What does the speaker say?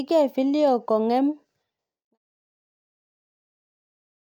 Fillion kongonem ng'alalet ne ngwan eng Paris